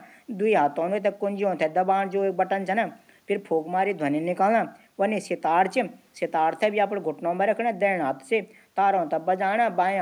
सांस फूक मन। और घुन या